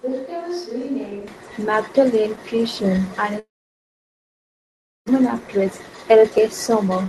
victim is renamed Magdalene Kruschen and German actress Elke Sommer.